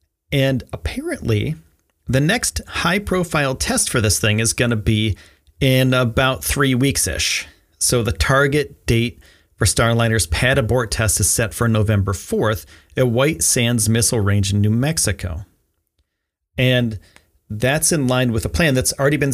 And apparently, the next high profile test for this thing is going to be in about three weeks ish. So the target date for Starliner's pad abort test is set for November 4th at White Sands Missile Range in New Mexico. And that's in line with a plan that's already been